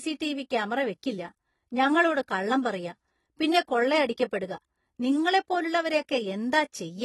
CCTV. Camera വയ്ക്കില്ല ,ഞങ്ങളോട് കള്ളം പറയാ പിന്നെ കൊള്ളയടിക്കപ്പെടുക, നിങ്ങളെപ്പോലുള്ളവരെയൊക്കെ എന്താ ചെയ്യാ?